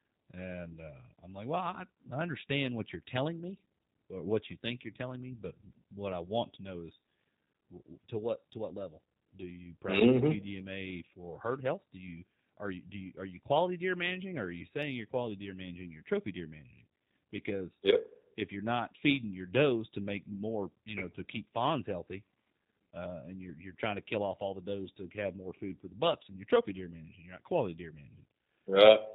And uh, I'm like, well, I, I understand what you're telling me or what you think you're telling me, but what I want to know is – to what to what level do you practice mm-hmm. QDMA for herd health? Do you are you do you are you quality deer managing? Or are you saying you're quality deer managing? You're trophy deer managing because yep. if you're not feeding your does to make more, you know, to keep fawns healthy, uh, and you're you're trying to kill off all the does to have more food for the bucks, and you're trophy deer managing, you're not quality deer managing. Right.